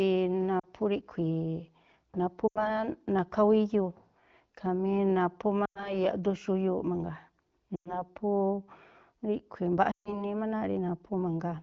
naphú ríꞌkhui̱, naphú nakháwíyuu khamí naphú má yaꞌduxúyuuꞌ. mangaa, naphú ríꞌkhui̱ mbaꞌja inii má náa̱ꞌ rí naphú mangaa